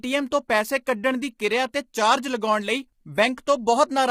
ATM. ਤੋਂ ਪੈਸੇ ਕੱਢਣ ਦੀ ਕਿਰਿਆ 'ਤੇ ਚਾਰਜ ਲਗਾਉਣ ਲਈ ਬੈਂਕ ਤੋਂ ਬਹੁਤ